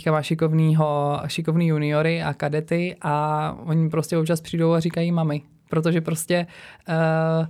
má šikovnýho, šikovný juniory a kadety a oni prostě občas přijdou a říkají mami, protože prostě uh,